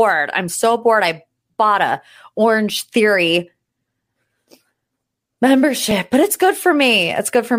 bored. I'm so bored. I bought a Orange Theory membership, but it's good for me. It's good for